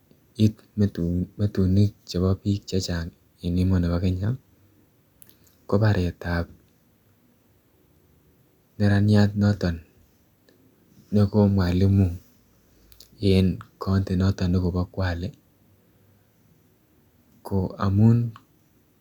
metunik chebo bik vhevh8 en emoni bo Kenya kobaretab neraniat noton neko mwalimu en kot noton nekobi kwalen ko amun